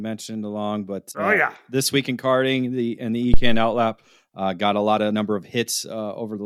mentioned along. But uh, oh yeah, uh, this week in karting the and the EKN outlap uh, got a lot of number of hits uh, over the